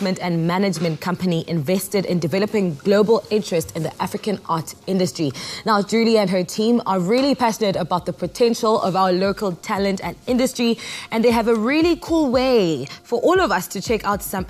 and management company invested in developing global interest in the African art industry. Now, Julie and her team are really passionate about the potential of our local talent and industry, and they have a really cool way for all of us to check out some